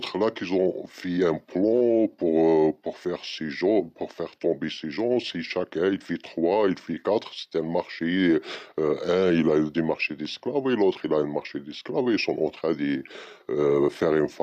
autres là qu'ils ont fait un plan pour, euh, faire ces gens, pour faire tomber ces gens, si chacun il fait trois, il fait quatre, c'est un marché, euh, un il a des marchés d'esclaves et l'autre il a un marché d'esclaves ils sont en train de euh, faire un